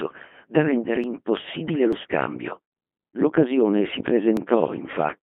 da rendere impossibile lo scambio. L'occasione si presentò, infatti,